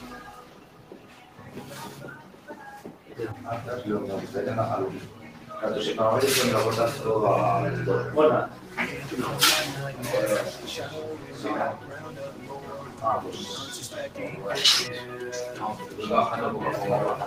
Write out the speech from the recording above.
atrás lo que me gustaría en la si para son las todo a Bueno. Ah, pues. pues bajando poco a